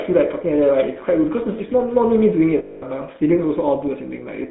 feel like talking like that right is quite rude cause is not not only me doing it my siblings all also do the same things like they